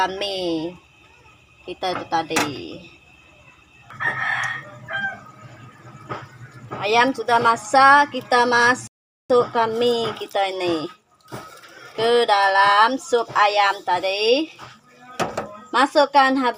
mi. Kita itu tadi. Ayam sudah masak, kita masukkan mi kita ini ke dalam sup ayam tadi. Masukkan